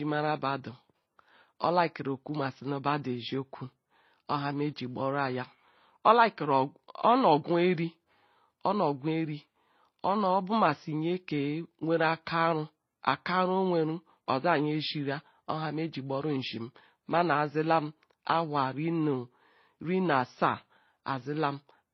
ezimona budu orlikiri ekwumusnu budu eziokwu orliki ogwu oma-agwu emi onabamasina nyewere akah aru oweru oza nyeziria ohah mere meh ji gboro nzim munam zilam Ahua iri ni asah